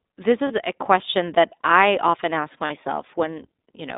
this is a question that I often ask myself when you